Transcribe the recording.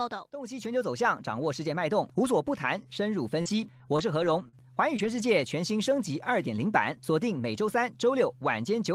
报道，洞悉全球走向，掌握世界脉动，无所不谈，深入分析。我是何荣。环宇全世界全新升级二点零版，锁定每周三、周六晚间九